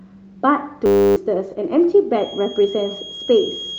but to hipsters an empty bag represents space